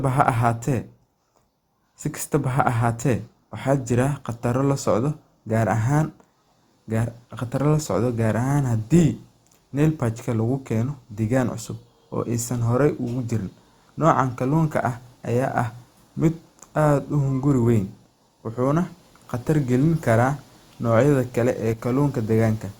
ha ahate waxaa jira qatar lasocda gar ahan nile barch noca kalunka aya ah miid aad u hunguri weyn wuxuna qatar galin karaa nocyaada kale ee kalunka deganka,